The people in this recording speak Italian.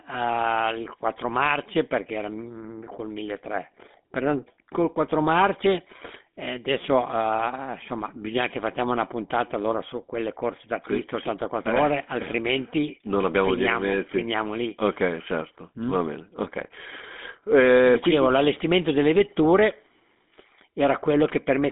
uh, il 4 marce perché era mm, col 1300. Pertanto col 4 marce eh, adesso uh, insomma bisogna che facciamo una puntata allora su quelle corse da pista 84 eh, ore eh. altrimenti non abbiamo finiamo, finiamo lì. Ok, certo. Mm? Va bene. Ok. Eh, Dicevo, quindi... l'allestimento delle vetture era quello che